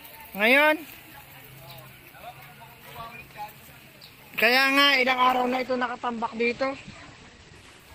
Ngayon? Kaya nga, ilang araw na ito nakatambak dito.